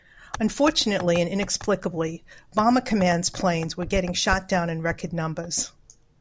Unfortunately and inexplicably, Bomber Command's planes were getting shot down in record numbers.